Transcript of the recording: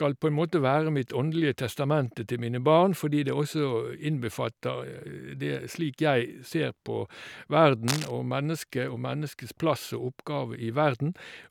på en måte være mitt åndelige testamente til mine barn, fordi det også innbefatter det slik jeg ser på verden og mennesket og menneskets plass og oppgave i verden,